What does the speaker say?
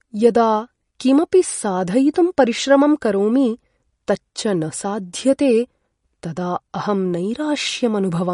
यदा किमपि साधयितुं परिश्रमं करोमि तच्च न साध्यते तदा अहम् नैराश्यम् अनुभवामि।